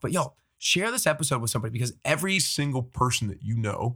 But y'all, share this episode with somebody because every single person that you know